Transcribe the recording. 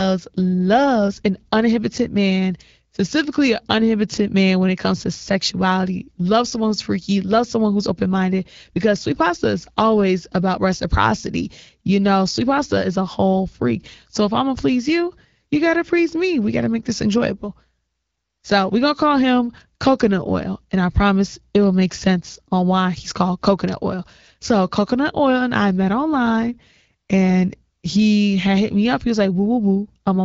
loves an uninhibited man specifically an uninhibited man when it comes to sexuality. Love someone who's freaky, love someone who's open minded, because sweet pasta is always about reciprocity. You know, sweet pasta is a whole freak. So if I'm gonna please you, you gotta please me. We gotta make this enjoyable. So we're gonna call him coconut oil, and I promise it will make sense on why he's called coconut oil. So coconut oil and I met online, and he had hit me up. He was like, "Woo woo woo, I'm on